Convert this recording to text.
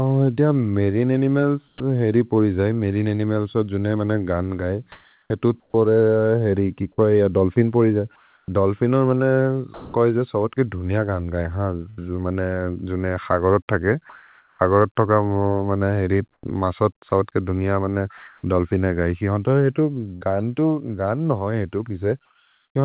Marine animals हेरि पोरि जै, मेरिन् अनिमल्स् जो जुने मने गान् गै, हेतु परे हेरि कि कोइ दोल्फिन् पोरि जै। दोल्फिनोन् मने कोइ जो सवत् के धुनिअ गान् गै, हा जुने हगरोत्तके, हगरोत्तक मने हेरि मसत् सवत् के धुनिअ मने दोल्फिने गै। सेहोन्ते हेतु गान्तु, गान् नहोए हेतु पिसे,